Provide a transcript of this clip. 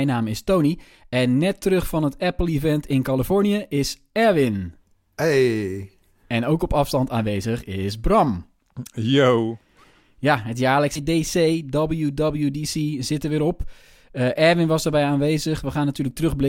naam is Tony en net terug van het Apple-event in Californië is Erwin. Hey. En ook op afstand aanwezig is Bram. Yo. Ja, het jaarlijkse WWDC, WWDC zit er weer op. Eh, Erwin was daarbij aanwezig. We gaan natuurlijk terugblikken